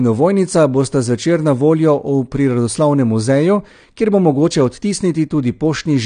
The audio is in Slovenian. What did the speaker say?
ovojnica bosta zvečer na voljo v Prirodoslovnem muzeju, kjer bo mogoče odtisniti tudi poštni